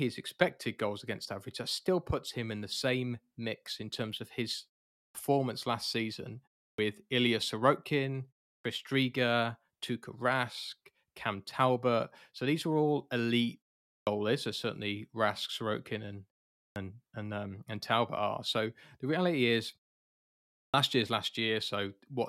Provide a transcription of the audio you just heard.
his expected goals against average, that still puts him in the same mix in terms of his performance last season with Ilya Sorokin, Chris Driedger, Tuukka Rask, Cam Talbot. So these were all elite goalies. So certainly Rask, Sorokin, and and and um, and Talbot are. So the reality is, last year's last year. So what